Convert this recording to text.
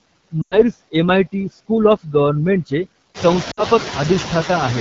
MAERS MIT school of गव्हर्नमेंटचे संस्थापक अधिष्ठाता